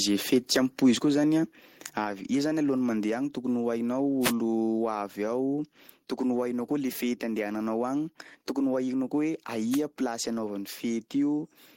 fety tsy ampoizy koa zany a, av- iha zany alohan'nymandeha agny tokony ho hainao olo ho avy ao, tokony ho hainao koa le fety andehananao agny, tokony ho ahirinao koa hoe aia plasy anaova ny fety io